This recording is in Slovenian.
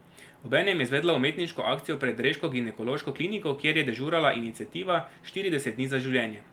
Obenem je izvedla umetniško akcijo pred reško ginekološko kliniko, kjer je dežurala iniciativa Štirideset dni za življenje.